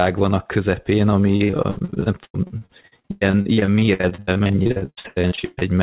van a közepén, ami a, nem tudom, ilyen, ilyen méretben mennyire szerencsés egy